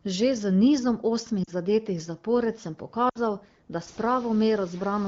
Že z nizom osmih zadetih zapored sem pokazal, da s pravo mero zbranosti